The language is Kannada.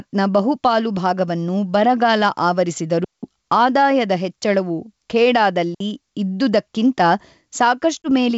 ಬಹುಪಾಲು ಭಾಗವನ್ನು ಬರಗಾಲ ಆವರಿಸಿದರೂ, ಆದಾಯದ ಹೆಚ್ಚಳವು ಖೇಡಾದಲ್ಲಿ ಇದ್ದುದಕ್ಕಿಂತ ಸಾಕಷ್ಟು